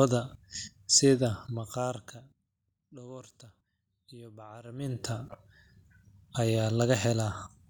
sida maqaarka, dhogorta, iyo bacriminta ayaa laga helaa.